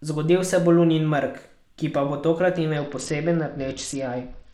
Zgodil se bo lunin mrk, ki pa bo tokrat imel poseben rdeč sijaj.